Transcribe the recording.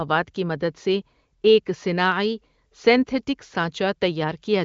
مواد کی مدد سے ایک صِنـَـاعِـی سینتہیٹک سانچہ تیار کیا